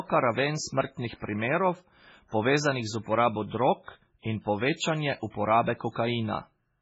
raven smrtnih primerov, povezanih z uporabo drog, in povečanje uporabe kokaina.